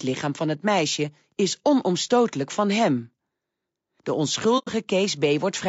lichaam van het meisje is onomstotelijk van hem. De onschuldige Kees B. wordt